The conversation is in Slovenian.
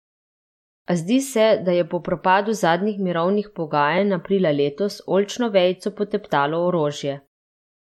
A zdi se, da je po propadu zadnjih mirovnih pogajanj aprila letos, oljčno vejico poteptalo orožje.